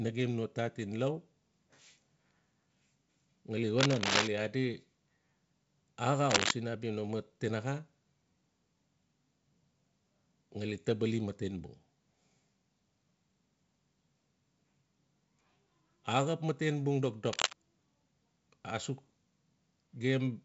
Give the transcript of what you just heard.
nagem no tat ngen iau ngali xonon ngali adi axau siin abia no ma tinaxa ngali tabali matenbung. Axap matenbung dokdok sauk. gem